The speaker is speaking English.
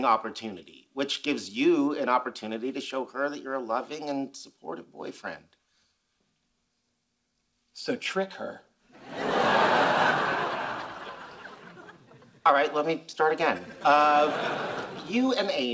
opportunity, which gives you an opportunity to show her that you're a loving and supportive boyfriend. So trick her. All right, let me start again. Uh, you and Amy.